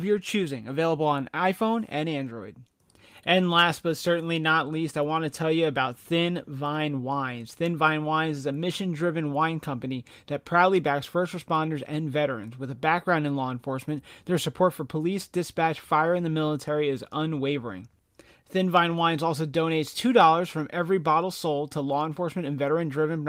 your choosing, available on iPhone and Android. And last but certainly not least, I want to tell you about Thin Vine Wines. Thin Vine Wines is a mission driven wine company that proudly backs first responders and veterans. With a background in law enforcement, their support for police, dispatch, fire, and the military is unwavering. Thin Vine Wines also donates $2 from every bottle sold to law enforcement and veteran driven